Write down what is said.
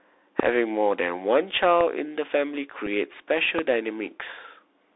having more than one child in the family creates special dynamics